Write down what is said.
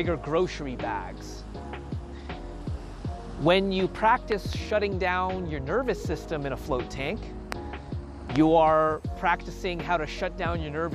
bigger grocery bags. When you practice shutting down your nervous system in a float tank, you are practicing how to shut down your nervous